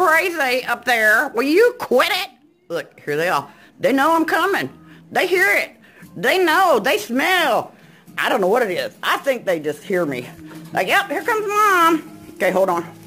crazy up there. Will you quit it? Look, here they are. They know I'm coming. They hear it. They know. They smell. I don't know what it is. I think they just hear me. Like, yep, here comes mom. Okay, hold on.